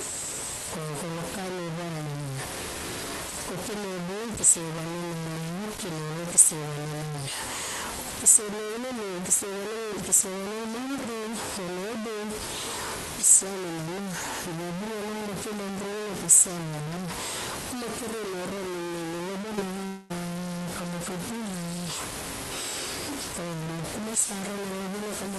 Koyu ko lo kain neva ana, ko ike nobung kese vanon aunia ke nolo kese vanon aunia. Kese vanon mambring va nobung siam enama nobung vanon mo ke mambring per siam enama, kumakere mo ro neloban anga kamo